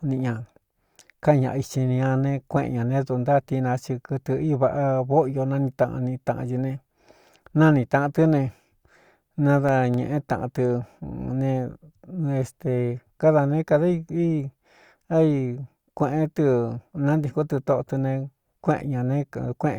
niꞌi ñā káꞌan ñaꞌa ixin ña ne kueꞌen ñā ne duntáa tiína xɨkɨtɨ í vāꞌa vóꞌo io naní taꞌan niꞌ tāꞌan ñɨ ne náni tāꞌan tɨ́ ne nadañēꞌé taꞌan tɨ ne éstē kada neé kadā í é i kuēꞌen tɨ nántīkón tɨ tóꞌo tɨ ne kueꞌen ñā ne kueꞌen